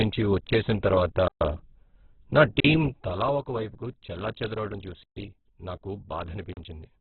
నుంచి వచ్చేసిన తర్వాత నా టీం తలా ఒక వైపుకు చెల్లాచెదురవడం చూసి నాకు బాధనిపించింది.